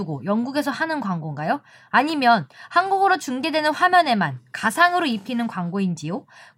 두고 영국에서 하는 광고인가요? 아니면 한국어로 중계되는 화면에만 가상으로 입히는 광고인지요?